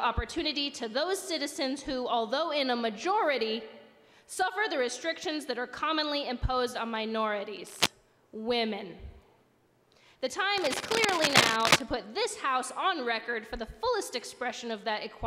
opportunity to those citizens who, although in a majority, suffer the restrictions that are commonly imposed on minorities, women. The time is clearly now to put this House on record for the fullest expression of that equality